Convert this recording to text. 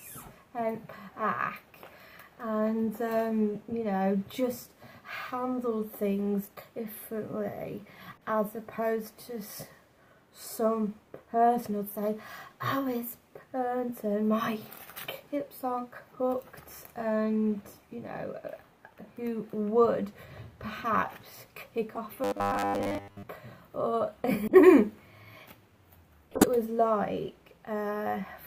sent back. And, um, you know, just handle things differently as opposed to some person would say, oh, it's burnt and my hips are cooked and you know who would perhaps kick off about it or it was like uh,